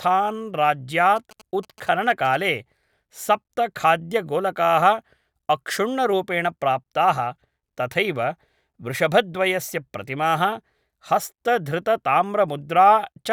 पश्चिमराजस्थान्राज्यात् उत्खननकाले सप्तखाद्यगोलकाः अक्षुण्णरूपेण प्राप्ताः, तथैव वृषभद्वयस्य प्रतिमाः, हस्तधृतताम्रमुद्रा